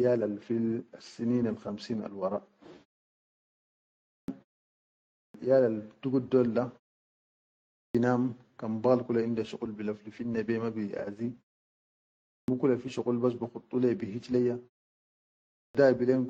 iyal al fil sinilal khamsin al-wara iyal al dugud dol da, bi nam kan bal kula inda shuqul bilaflinnan be ma biʼazi kula fi shuqul bihij leya, barda bilen